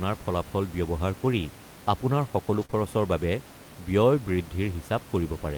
ফলাফল ব্যৱহাৰ কৰি আপোনাৰ সকলো খৰচৰ বাবে ব্য়য় বৃদ্ধিৰ হিচাপ কৰিব পাৰে।